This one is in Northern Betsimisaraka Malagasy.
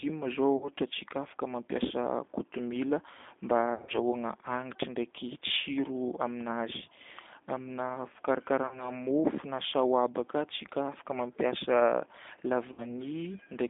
légume zao ohatra tsika afaka mampiasa kotomila mba hazahoagna hagnitra ndraiky tsiro aminazy. Amina fikarakaragna mofo na sahoaba ka tsika afaka mampiasa lavanille ndraiky